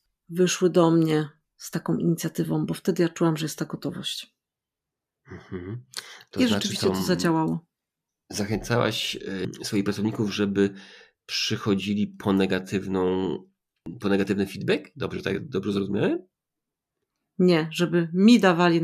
wyszły do mnie z taką inicjatywą, bo wtedy ja czułam, że jest ta gotowość. Mhm. To I znaczy, rzeczywiście to, to zadziałało. Zachęcałaś e, swoich pracowników, żeby przychodzili po negatywną, po negatywny feedback? Dobrze, tak, dobrze zrozumiałem? Nie, żeby mi dawali